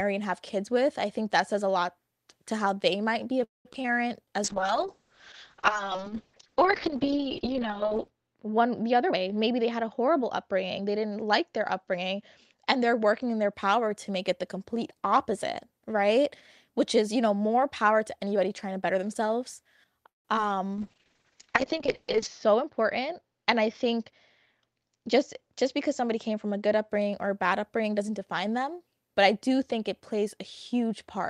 and have kids with, I think that says a lot to how they might be a parent as well. Um, or it can be, you know, one the other way. Maybe they had a horrible upbringing, they didn't like their upbringing, and they're working in their power to make it the complete opposite, right? Which is, you know, more power to anybody trying to better themselves. Um, I think it is so important, and I think just just because somebody came from a good upbringing or a bad upbringing doesn't define them but I do think it plays a huge part.